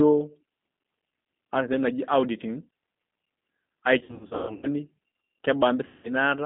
aas entoki naji auditing aichungusa oltungani kebaa mpisai naata,